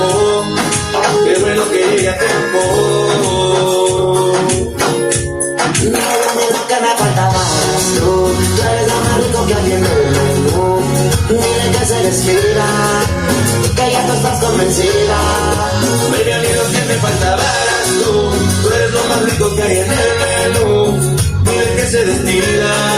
tiempo. Qué bueno que llegue a tiempo. Me que me faltabas tú, tú eres lo más rico que hay en el menú, dile que se respira convencida. Baby, a mí que me faltaba tú. Tú eres lo más rico que hay en el menú. Mira que se destila,